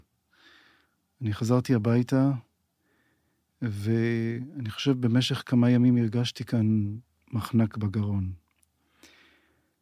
אני חזרתי הביתה, ואני חושב במשך כמה ימים הרגשתי כאן מחנק בגרון.